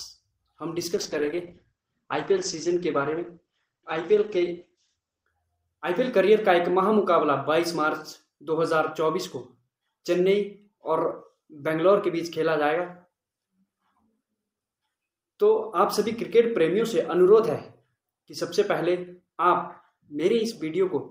हम डिस्कस करेंगे IPL season के बारे में आईपीएल के आईपीएल करियर का एक महामुकाबला 22 मार्च 2024 को चेन्नई और बेंगलोर के बीच खेला जाएगा तो आप सभी क्रिकेट प्रेमियों से अनुरोध है कि सबसे पहले आप मेरे इस वीडियो को